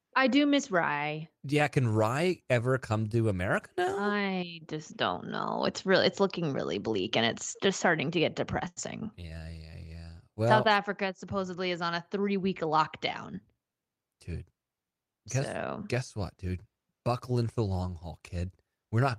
I do miss Rye. Yeah, can Rye ever come to America now? I just don't know. It's really it's looking really bleak and it's just starting to get depressing. Yeah, yeah, yeah. Well, South Africa supposedly is on a 3-week lockdown. Dude. Guess so. guess what, dude? Buckle in for the long haul, kid. We're not